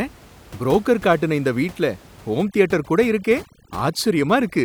Broker காட்டுன இந்த வீட்ல ஹோம் தியேட்டர் கூட இருக்கே! ஆச்சரியமா இருக்கு.